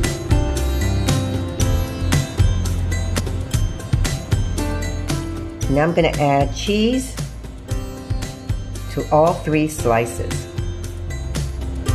Now I'm going to add cheese to all three slices.